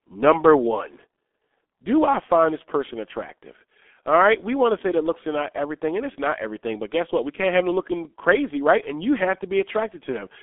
Number 1, do I find this person attractive? All right. We want to say that looks are not everything, and it's not everything, but guess what? We can't have them looking crazy, right? And you have to be attracted to them.